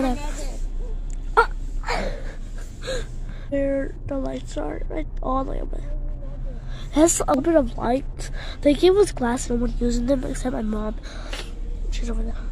an where the lights are. Right on oh, them. Has a bit of light. They gave us glasses, no one using them except my mom. She's over there.